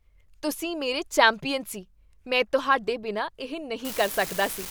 ਤੁਸੀਂ ਮੇਰੇ ਚੈਂਪੀਅਨ ਸੀ! ਮੈਂ ਤੁਹਾਡੇ ਬਿਨਾਂ ਇਹ ਨਹੀਂ ਕਰ ਸਕਦਾ ਸੀ।